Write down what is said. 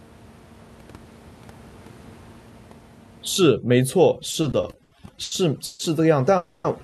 是没错，是的，是是这个样。但我我我一